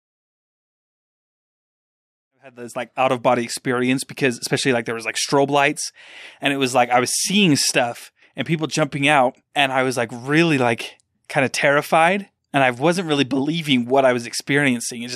know, it was. I remember going through and I was kind of had this like out of body experience because especially like there was like strobe lights, and it was like I was seeing stuff and people jumping out, and I was like really like kind of terrified, and I wasn't really believing what I was experiencing. It